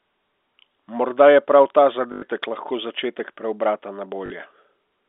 Morda je prav ta zadetek lahko začetek preobrata na bolje.